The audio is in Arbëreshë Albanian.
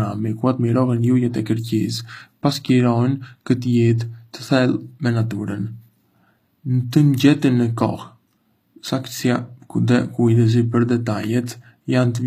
Hanami, ku admirohen lulet e qershisë, pasqyrojnë këtë lidhje të thellë me natyrën. Në të njëjtën kohë, saktësia dhe kujdesi për detajet janë të